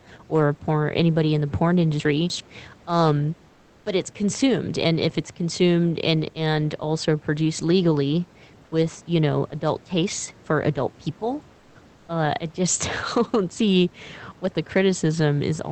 or porn anybody in the porn industry. Um, but it's consumed and if it's consumed and and also produced legally with you know adult tastes for adult people uh, i just don't see what the criticism is all